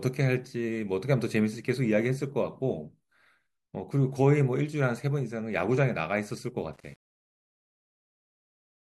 어떻게 할지 뭐 어떻게 하면 더 재밌을지 계속 이야기했을 것 같고 어 그리고 거의 뭐 일주일에 한 세 번 이상은 야구장에 나가 있었을 것 같아.